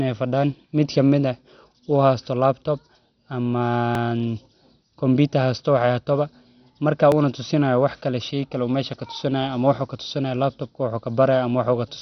marka muxuu tusi haya wax